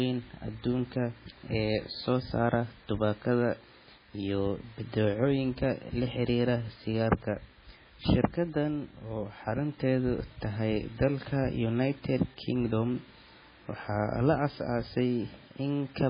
adduunka ee soo saara tubaakada iyo badeecooyinka la xiriira sigaarka. Shirkaddan oo xarunteedu tahay dalka United Kingdom, waxaa la aasaasay in ka